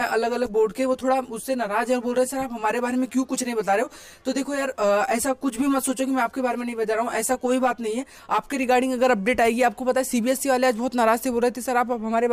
है अलग अलग बोर्ड के वो थोड़ा उससे नाराज है बोल रहे हैं सर आप हमारे बारे में क्यों कुछ नहीं बता रहे हो तो देखो यार ऐसा कुछ भी मत सोचो कि मैं आपके बारे में नहीं बता रहा हूँ ऐसा कोई बात नहीं है आपके आपके रिगार्डिंग अगर अपडेट आएगी आपको पता है सीबीएसई e वाले आज बहुत नाराज से बोल रहे थे सर आप हमारे